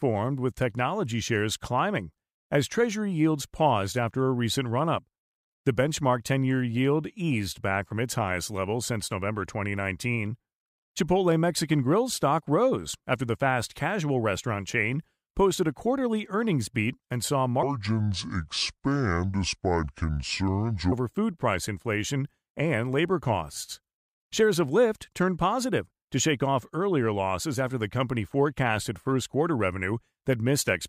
with technology shares climbing as treasury yields paused after a recent run-up. The benchmark 10-year yield eased back from its highest level since November 2019. Chipotle Mexican Grill stock rose after the fast casual restaurant chain posted a quarterly earnings beat and saw margins expand despite concerns over food price inflation and labor costs. Shares of Lyft turned positive to shake off earlier losses after the company forecasted first quarter revenue that missed